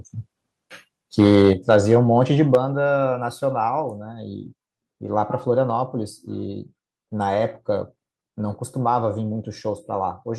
que trazia um monte de banda nacional, né? E, e lá para Florianópolis. E na época não costumava vir muitos shows para lá. Hoje